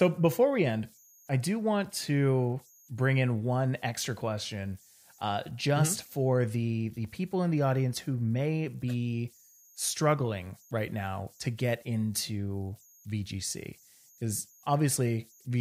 before we end, I do want to bring in one extra question uh, just mm-hmm. for the the people in the audience who may be struggling right now to get into VGC because obviously